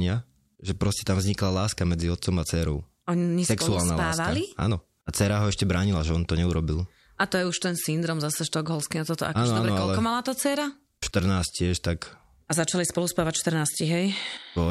že proste tam vznikla láska medzi otcom a dcerou. Oni Sexuálna spávali? Láska. Áno. A dcera ho ešte bránila, že on to neurobil. A to je už ten syndrom zase štokholský a toto. Ako ano, koľko ale... mala tá dcera? 14 tiež, tak a začali spolu spávať 14, hej?